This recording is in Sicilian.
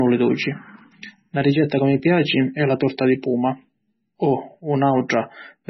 li duci. Na ricetta ca mi piaci e la torta di puma o una autra